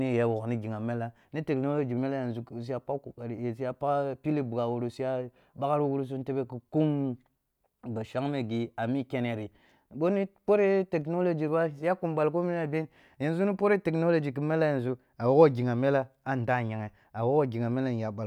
ya wogh gi’am mela, ni technology mele yanzu su ya su ya pille bugh a wuri, su ya paghri wurisum tebe khi kum bashangme ghi a mi keneri, ɓoh ni poreh technology ba ya kum ɓalkun mini a beh, yanzu ni poreh technology khi mele yanzu a wogho ghi’am mela a nda nyeghe, a wogho ghian mele nya